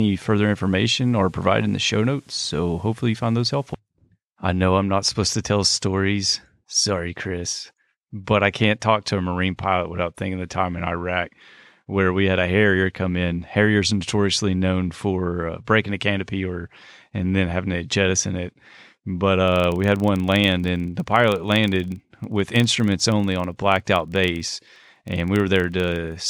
any further information are provided in the show notes. So hopefully, you found those helpful. I know I'm not supposed to tell stories. Sorry, Chris, but I can't talk to a Marine pilot without thinking of the time in Iraq where we had a Harrier come in. Harriers notoriously known for uh, breaking a canopy or and then having to jettison it. But uh, we had one land, and the pilot landed with instruments only on a blacked out base, and we were there to